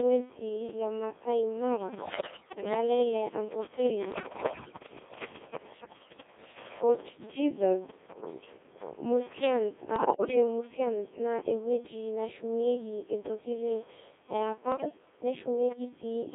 lolng'uesi le Maasai Mara, olale le Amboseli, Fort Jesus, museum a ore museum naa ewueji nashumieki intokitin e apa neshumieki sii